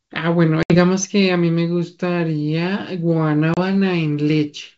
Ah, bueno, digamos que a mí me gustaría guanábana en leche.